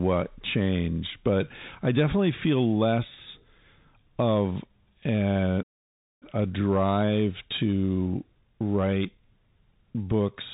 what change but i definitely feel less of a, a drive to write books